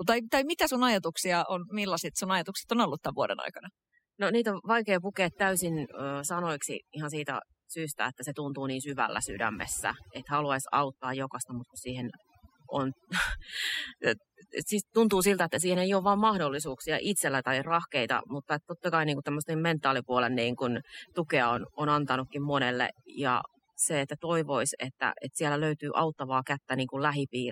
Tai, tai mitä sun ajatuksia on, millaiset sun ajatukset on ollut tämän vuoden aikana? No niitä on vaikea pukea täysin ö, sanoiksi ihan siitä syystä, että se tuntuu niin syvällä sydämessä, että haluaisi auttaa jokasta, mutta kun siihen on, siis tuntuu siltä, että siihen ei ole vaan mahdollisuuksia itsellä tai rahkeita, mutta totta kai niin kuin mentaalipuolen niin kuin tukea on, on antanutkin monelle ja se, että toivoisi, että, että siellä löytyy auttavaa kättä niin kuin lähipiiristä,